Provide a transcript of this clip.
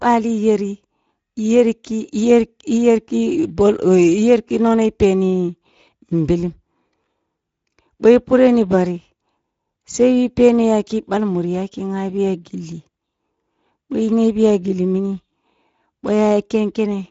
bali yeri iyere ki iyer ki bol iyere ki nono peni mbilim boh ipureh ni baris ai ipen ya ki bal muriya ki ngha biya gilli, boh i nghebiya gilli mini boh a ya ken kene